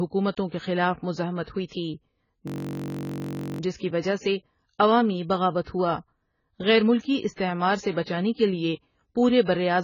حکومتوں کے خلاف مزاحمت ہوئی تھی جس کی وجہ سے عوامی بغاوت ہوا غیر ملکی استعمار سے بچانے کے لئے پورے براعظم